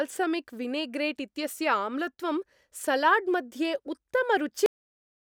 balsamic vinaigrette इत्यस्य आम्लत्वं सलाड्मध्ये उत्तमरुचिं